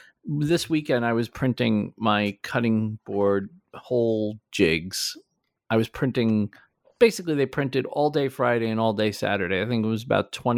this weekend I was printing my cutting board whole jigs. I was printing basically they printed all day Friday and all day Saturday. I think it was about